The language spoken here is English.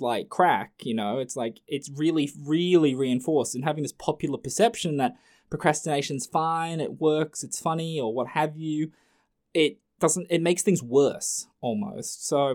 like crack, you know, it's like it's really, really reinforced and having this popular perception that procrastination's fine, it works, it's funny, or what have you. It doesn't, it makes things worse almost. So,